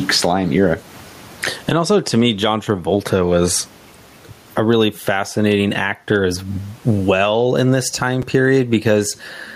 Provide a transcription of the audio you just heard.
slime era and also to me john travolta was a really fascinating actor as well in this time period because